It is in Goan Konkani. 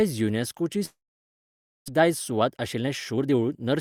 आयज युनेस्कोची दायज सुवात आशिल्लें शोर देऊळ